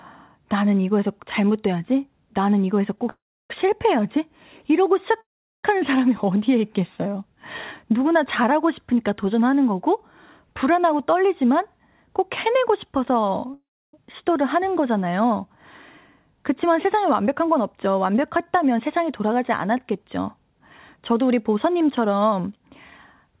나는 이거에서 잘못돼야지? 나는 이거에서 꼭 실패해야지? 이러고 시작하는 사람이 어디에 있겠어요? 누구나 잘하고 싶으니까 도전하는 거고 불안하고 떨리지만 꼭 해내고 싶어서 시도를 하는 거잖아요. 그치만 세상에 완벽한 건 없죠. 완벽했다면 세상이 돌아가지 않았겠죠. 저도 우리 보선님처럼